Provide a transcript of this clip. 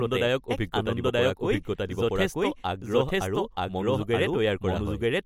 কামোৰতে এক আনন্দদায়ক অভিজ্ঞতা দিব পৰাকৈ যথেষ্ট আগ্ৰহ আৰু মনোযোগেৰে